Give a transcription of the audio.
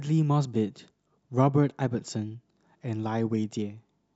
Aidli Mosbit Robert Ibbetson and Lai Weijie